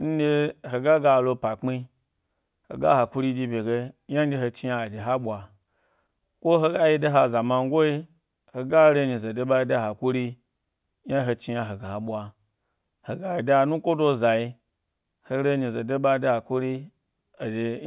nɗye he ga gsa he pa kpmi hega akuri ɗyi bye ge, yna nɗye he chni yna a ɗye ha ɓwa, ko hega yi de ha zamangoe hega re nyize de ɓa de hakuri yna nɗye hechni yna hega ɓwa, hega yi de ha nwkodo, zai he re nyi ze de ɓa de akuri eɗye